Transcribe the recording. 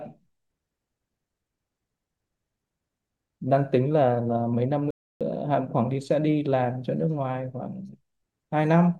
đang tính là là mấy năm nữa Hàn khoảng đi sẽ đi làm cho nước ngoài khoảng 2 năm